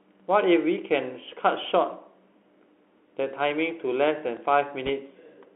what if we can cut short that timing to less than five minutes